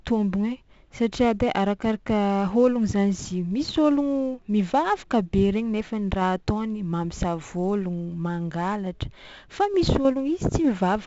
mitombogna ai satria edy ai arakaraka ôlogno zany izy io misy ôlogno mivavaka be regny nefa ny raha ataony mamosavy ôlogno, mangalatra fa misy ôlogno izy tsy mivavaka